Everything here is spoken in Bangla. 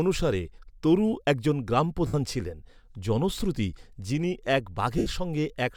অনুসারে তরু একজন গ্রামপ্রধান ছিলেন, জনশ্রুতি, যিনি এক বাঘের সঙ্গে এক